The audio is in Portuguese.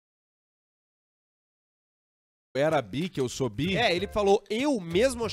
era bi, que eu sou bi. É, ele falou, eu mesmo